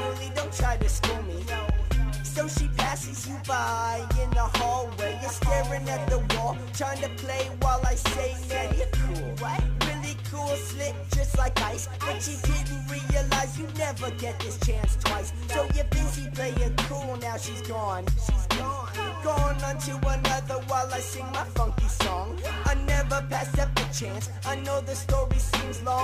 unruly, don't try to school me. So she passes you by in the hallway. You're staring at the wall, trying to play while I say that you're cool. Really cool, slick, just like ice. But she didn't realize you never get this chance twice. So you're busy playing cool, now she's gone. She's gone on to another while I sing my funky song I never pass up the chance I know the story seems long